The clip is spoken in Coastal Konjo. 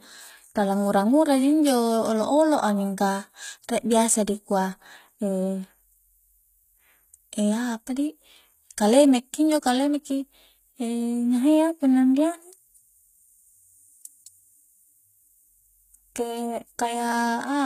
tala ngura-nguraji injo olo-olo a mingka rie biasa dikua apadi kaleme kinjo kaleme ki nyaha iya punna ni anui kek kayak